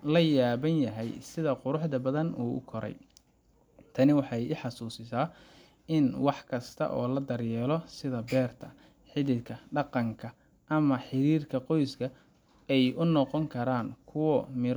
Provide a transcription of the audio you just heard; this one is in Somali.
la yaaban yahay sida quruxda badan ee uu u koray. Tani waxay i xusuusisaa in wax kasta oo la daryeelo, sida beerta, xididka dhaqanka, ama xiriirka qoyska, ay noqon karaan kuwo midho